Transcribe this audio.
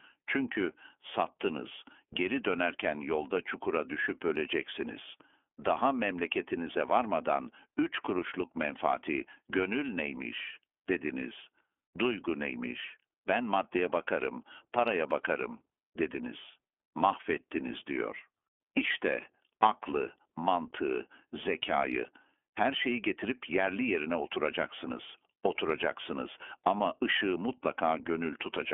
Çünkü sattınız, geri dönerken yolda çukura düşüp öleceksiniz. Daha memleketinize varmadan üç kuruşluk menfaati, gönül neymiş dediniz, duygu neymiş, ben maddeye bakarım, paraya bakarım dediniz. Mahvettiniz diyor. İşte aklı, mantığı, zekayı, her şeyi getirip yerli yerine oturacaksınız oturacaksınız ama ışığı mutlaka gönül tutacak.